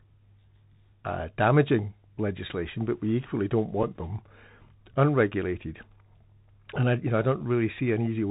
uh, damaging legislation, but we equally don't want them unregulated. And I, you know, I don't really see an easy